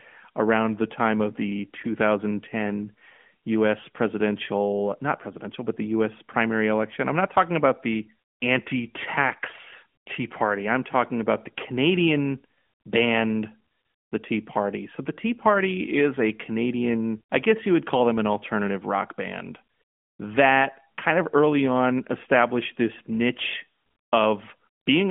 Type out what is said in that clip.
around the time of the 2010 U.S. presidential, not presidential, but the U.S. primary election. I'm not talking about the anti tax Tea Party. I'm talking about the Canadian banned the Tea Party. So the Tea Party is a Canadian, I guess you would call them an alternative rock band that kind of early on established this niche of being